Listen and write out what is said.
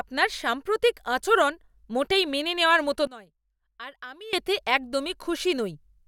আপনার সাম্প্রতিক আচরণ মোটেই মেনে নেওয়ার মতো নয় আর আমি এতে একদমই খুশি নই।